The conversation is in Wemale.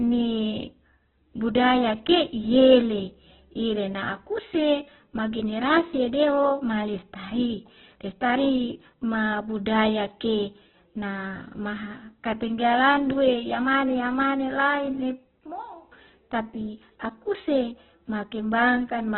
Inni budaya ke' yele ire na akuse magenerasi yadeho malestari lestari ma budaya ke na maha katenggalandu e yamale yamale lae lep mo tapi akuse makembangkan